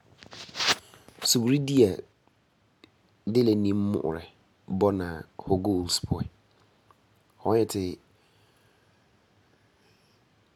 Sugeri dia de la nimmu'urɛ bɔna fu goals puan. Fu wa nyɛ ti